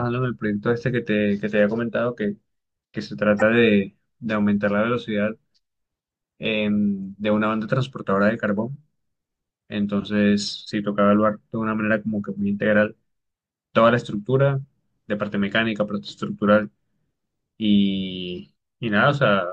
trabajando en el proyecto este que te, que te había comentado, que, que se trata de, de aumentar la velocidad em, de una banda transportadora de carbón. Entonces, sí, tocaba evaluar de una manera como que muy integral toda la estructura, de parte mecánica, parte estructural Y, y nada, o sea,